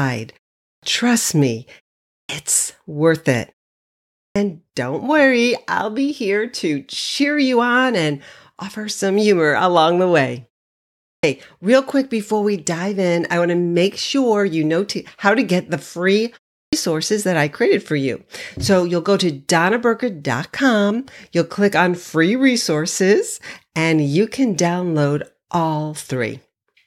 trust me, it's worth it. And don't worry, I'll be here to cheer you on and offer some humor along the way. Okay, real quick before we dive in, I want to make sure you know to, how to get the free resources that I created for you. So you'll go to donnaburgher.com, you'll click on free resources, and you can download all three.